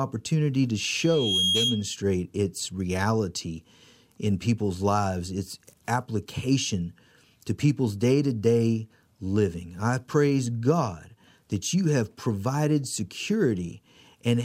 opportunity to show and demonstrate its reality in people's lives, its application to people's day to day living. I praise God that you have provided security and